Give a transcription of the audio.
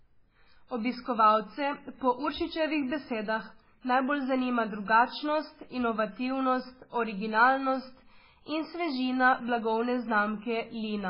Obiskovalce po Uršičevih besedah najbolj zanima drugačnost, inovativnost, originalnost in svežina blagovne znamke Lina.